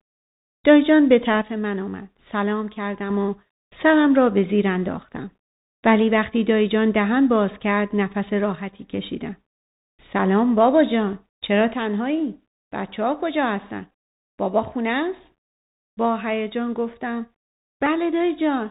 دایجان به طرف من آمد. سلام کردم و سرم را به زیر انداختم. ولی وقتی دایجان دهن باز کرد نفس راحتی کشیدم. سلام بابا جان. چرا تنهایی؟ بچه ها کجا هستن؟ بابا خونه است؟ با هیجان گفتم بله دایی جان